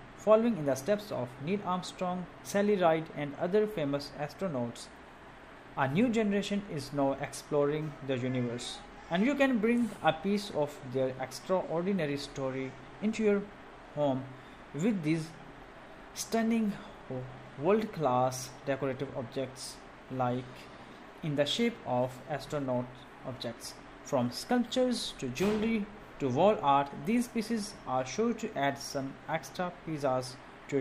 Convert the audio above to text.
following in the steps of neil armstrong sally ride and other famous astronauts a new generation is now exploring the universe, and you can bring a piece of their extraordinary story into your home with these stunning world class decorative objects like in the shape of astronaut objects. From sculptures to jewelry to wall art, these pieces are sure to add some extra pizzas to